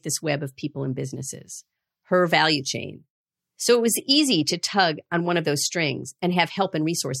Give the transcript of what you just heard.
this web of people and businesses, her value chain. So it was easy to tug on one of those strings and have help and resources